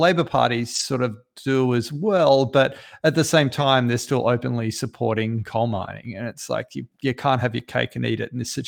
Labor Party sort of do as well. But at the same time, they're still openly supporting coal mining, and it's like you you can't have your cake and eat it in this